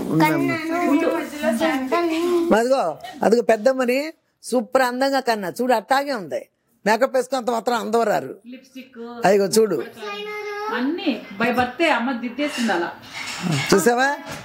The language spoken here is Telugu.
అదిగో అదిగో పెద్దమ్మని సూపర్ అందంగా కన్నా చూడు అట్టాగే ఉంది మేకప్ వేసుకున్నంత మాత్రం అందవరారు రారు చూడు చూసావా